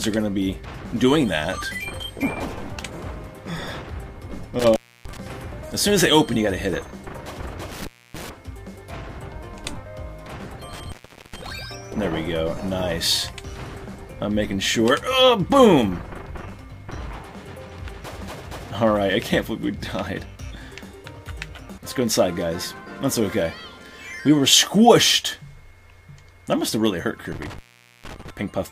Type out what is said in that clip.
are going to be doing that... as soon as they open, you gotta hit it. There we go. Nice. I'm making sure. Oh, boom! Alright, I can't believe we died. Let's go inside, guys. That's okay. We were squished! That must have really hurt Kirby. Pink